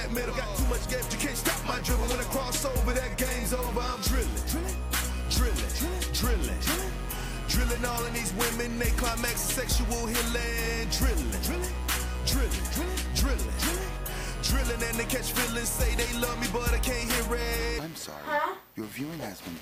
feeling all in these women. They climax sexual healing. Drilling, drilling, drilling, drilling, drilling, drilling. Drilling and they catch feelings. Say they love me, but I can't hear it. I'm sorry. Huh? Your viewing has been